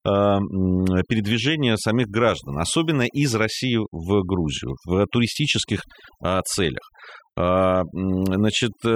э, передвижение самих граждан, особенно из России в Грузию, в туристических целях. А, значит, э,